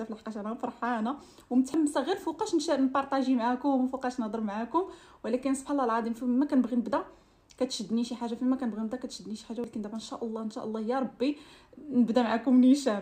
لحقاش انا فرحانه ومتحمسه غير فوقاش نبارطاجي معاكم وفوقاش نهضر معاكم ولكن سبحان الله العظيم ما كنبغي كنبغي نبدا كتشدني شي حاجه فين ما كنبغي نبدا كتشدني شي حاجه ولكن دابا ان شاء الله ان شاء الله يا ربي نبدا معكم نيشان